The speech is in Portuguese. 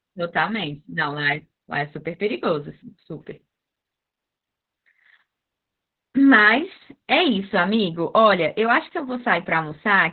totalmente. Não, lá, é- lá é super perigoso, assim, super. Mas é isso, amigo. Olha, eu acho que eu vou sair pra almoçar,